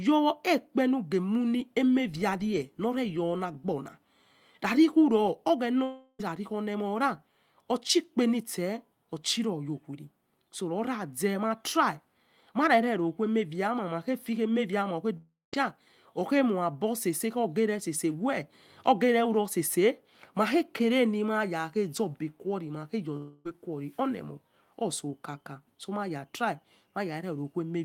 yowo ekpe lufeg khue in-eme yare loro yowo olagbona oghena kha a ole mora oshi ekpe in se orshi yoghuen, wazema yoy marewo khue emaya ma. eno anvama ghe dokpishai osese orghele sese wecmazhe kiere ma yaze zobe kuoai mal yohghuo khyoni olewoh. Osoh kaka so maya toy mare reno khuemay